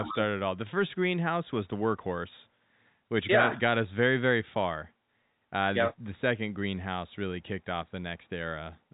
um, started it all. The first greenhouse was the workhorse, which yeah. got got us very very far. Uh, yep. the, the, second greenhouse really kicked off the next era